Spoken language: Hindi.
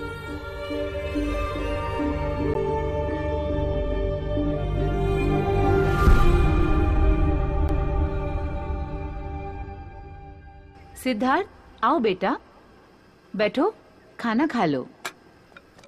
नहीं सिद्धार्थ आओ बेटा बैठो खाना खा लो